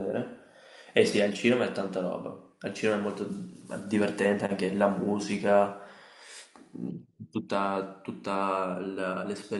vedere. E sì, al cinema è tanta roba. Al cinema è molto divertente anche la musica, tutta, tutta la-